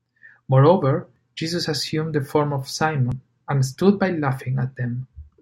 Moreover, Jesus assumed the form of Simon, and stood by laughing at them.